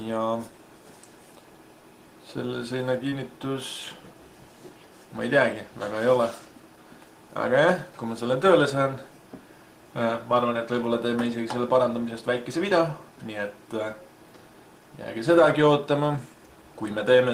ja selle seina kinnitus, ma ei teagi, väga ei ole. aga jah, kui ma selle tööle saan, äh, ma arvan, et võib-olla teeme isegi selle parandamisest väikese video, nii et äh, jääge sedagi ootama. kui me teeme